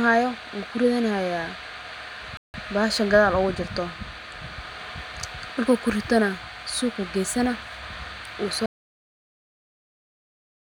guranahayo uu kuridhanahayaa bahasha gadhaal ugajirto markuu kuritoneh suqa ayuu geesani uusogadhani.